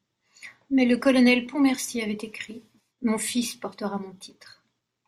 Mais le colonel Pontmercy avait écrit: Mon fils portera mon titre.